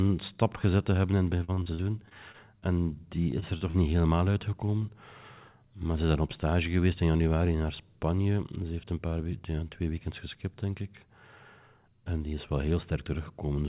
stap gezet te hebben in het begin van het seizoen. En die is er toch niet helemaal uitgekomen. Maar ze is dan op stage geweest in januari naar Spanje. Ze heeft een paar ja, twee weekends geskipt, denk ik. En die is wel heel sterk teruggekomen,